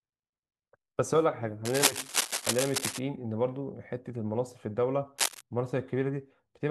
بس اقول لك حاجه خلينا مت... خلينا متفقين ان برضو حته المناصب في الدوله المناصب الكبيره دي بتبقى